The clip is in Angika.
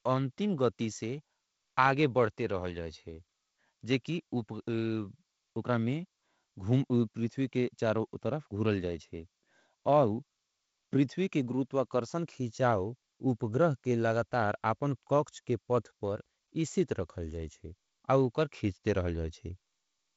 अन्तिम गति से आगे बढ़ते रहल जायेज़े। जेकि उपग्रह में प्रिथ्वी के चारो तरफ घूरल जायेज़े। आउ प्रिथ्वी के गुरूत्वा करसन खीचाओ उपग्रह के लगातार आपन काक्ष के पध पर इशित रखल जायेज़े। आउ कर खीचते रहल जायेज़े।